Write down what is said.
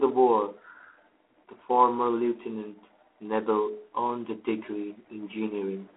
the war, the former "Leutnant" Nebel earned a degree in engineering.